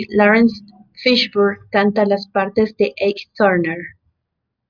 Laurence Fishburne canta las partes de Ike Turner.